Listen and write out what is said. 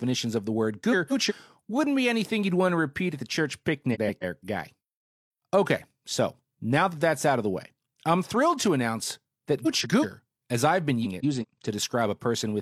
definitions of the word goocher wouldn't be anything you'd want to repeat at the church picnic there, guy. Okay, so now that that's out of the way, I'm thrilled to announce that goocher, as I've been using it to describe a person with